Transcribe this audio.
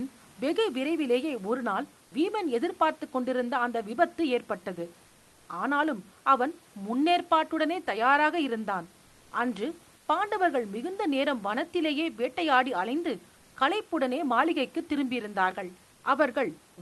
வெகு விரைவிலேயே ஒரு நாள் வீமன் எதிர்பார்த்து கொண்டிருந்த அந்த விபத்து ஏற்பட்டது ஆனாலும் அவன் முன்னேற்பாட்டுடனே தயாராக இருந்தான் அன்று பாண்டவர்கள் மிகுந்த நேரம் வனத்திலேயே வேட்டையாடி அலைந்து களைப்புடனே மாளிகைக்கு திரும்பியிருந்தார்கள் அவர்கள்